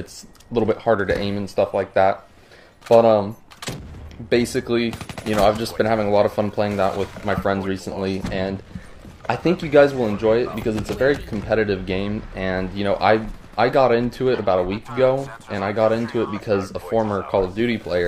it's a little bit harder to aim and stuff like that. But um, basically, you know, I've just been having a lot of fun playing that with my friends recently. And I think you guys will enjoy it because it's a very competitive game. And, you know, I, I got into it about a week ago. And I got into it because a former Call of Duty player